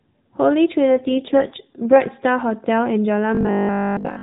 Holy Trinity Church Bright STAR Hotel and Jalan Merah Saga